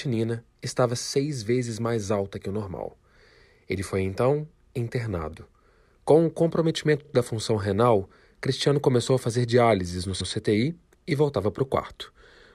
creatinina estava seis vezes mais alta que o normal. Ele foi então internado. Com o comprometimento da função renal, Cristiano começou a fazer diálises no CTI e voltava para o quarto.